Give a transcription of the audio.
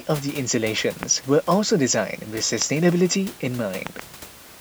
of the installations were also designed with sustainability in mind